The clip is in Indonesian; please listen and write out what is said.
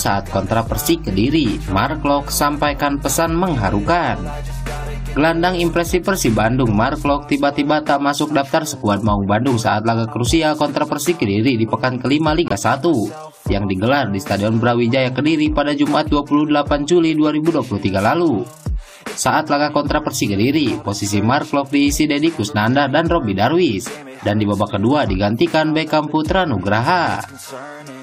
saat kontra Persik Kediri, Mark Lok sampaikan pesan mengharukan. Gelandang impresi Persib Bandung Mark Lok tiba-tiba tak masuk daftar skuad Maung Bandung saat laga krusial kontra Persik Kediri di pekan kelima Liga 1 yang digelar di Stadion Brawijaya Kediri pada Jumat 28 Juli 2023 lalu. Saat laga kontra Persik Kediri, posisi Mark Lok diisi Deddy Kusnanda dan Robby Darwis dan di babak kedua digantikan Beckham Putra Nugraha.